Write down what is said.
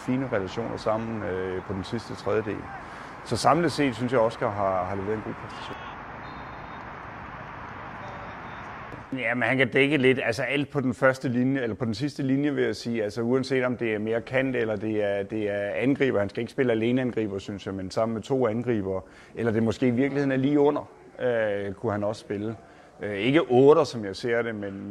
fine relationer sammen øh, på den sidste tredjedel. Så samlet set synes jeg, Oscar har, har leveret en god præstation. Ja, men han kan dække lidt, altså alt på den første linje, eller på den sidste linje vil jeg sige, altså uanset om det er mere kant, eller det er, det er angriber, han skal ikke spille alene angriber, synes jeg, men sammen med to angriber, eller det måske i virkeligheden er lige under, øh, kunne han også spille. Øh, ikke 8, som jeg ser det, men,